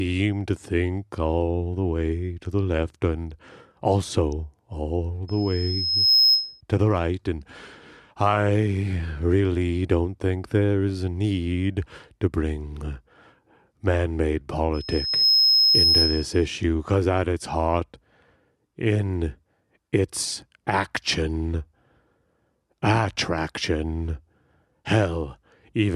seem to think all the way to the left and also all the way to the right, and I really don't think there is a need to bring man made politic into this issue, because at its heart, in its action, attraction, Hell, even